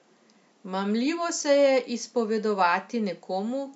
Mamljivo se je izpovedovati nekomu,